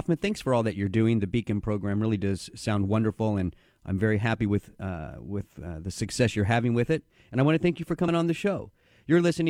Hoffman, thanks for all that you're doing. The Beacon program really does sound wonderful, and I'm very happy with, uh, with uh, the success you're having with it. And I want to thank you for coming on the show. You're listening